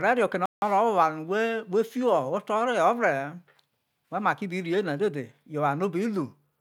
re rie oke no oro wo oware no̠ wo fiho̠ oto̠ vre̠ he, oma ki bi riyena dede yo oware no obi ru